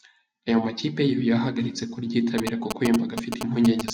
Ayo makipe yo yahagaritse kuryitabira kuko yumvaga afite impungenge